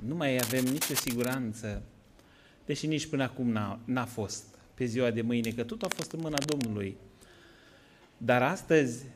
nu mai avem nicio siguranță, deși nici până acum n-a, n-a fost pe ziua de mâine, că tot a fost în mâna Domnului. Dar astăzi